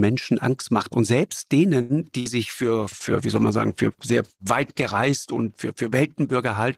Menschen Angst macht. Und selbst denen, die sich für, für, wie soll man sagen, für sehr weit gereist und für, für Weltenbürger halten,